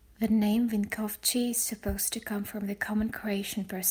The name Vinkovci is supposed to come from the common Croatian personal